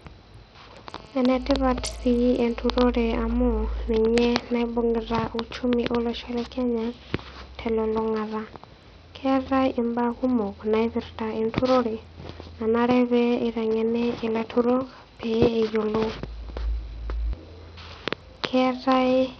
. Enetipat si eturore amu, ninye naibungita uchumi olosho le Kenya telulungata. Keetae imbaa kumok naipirta eturore nanare pee itengeni ilaturok pee eyiolou. Keetae